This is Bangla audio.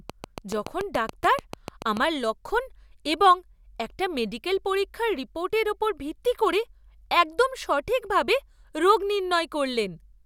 যখন ডাক্তার আমার লক্ষণ এবং একটা মেডিকেল পরীক্ষার রিপোর্টের উপর ভিত্তি করে একদম সঠিকভাবে রোগ নির্ণয় করলেন!